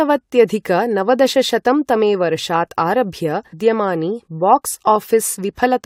द्विनवत्यधिक नवदशशतं तमे वर्षात् आरभ्य उद्यमानि बाक्स ऑफिस विफलतानि